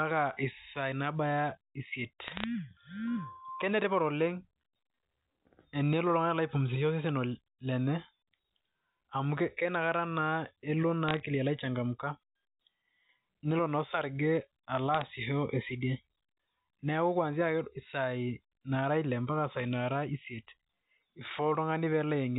mpaka isai nabaya isiet. Kenetipat oleng' enelo oltung'ani alo aipumzisha osesen lenye amu keina kata naa elo akili alo aichangamka nelo naa osarge alo aasisho esidai. Neeku kuanzia ake isai nara ile mpaka sai nara isiet ifaa oltung'ani peelo